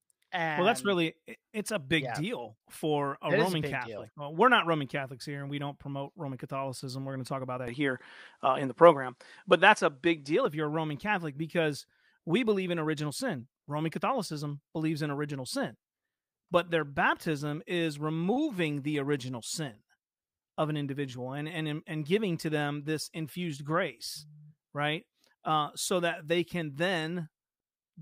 and well, that's really it's a big yeah. deal for a it Roman a Catholic. Well, we're not Roman Catholics here, and we don't promote Roman Catholicism. We're going to talk about that here uh, in the program. But that's a big deal if you're a Roman Catholic because we believe in original sin. Roman Catholicism believes in original sin, but their baptism is removing the original sin of an individual and and and giving to them this infused grace, right? Uh, so that they can then